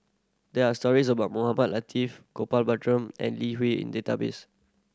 there are stories about Mohamed Latiff Gopal and Lee Hui in database